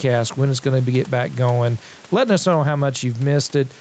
when it's going to be, get back going, letting us know how much you've missed it,